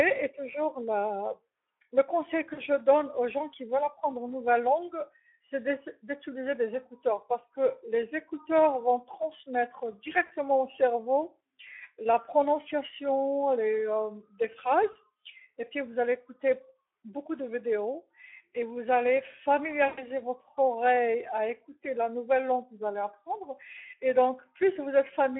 ما أقدم النصيحه للأشخاص الذين يرغبون في تعلم لغه جديده هي ارتداء سماعات الرأس لأن سماعات الرأس ستنقل نطق الجمل مباشره إلى الدماغ ومن ثم ستستمع إليها إلى الكثير وسوف تعتاد على أذنك، الجديده التي ستتعلمها، وبالتالي كلما كنت أكثر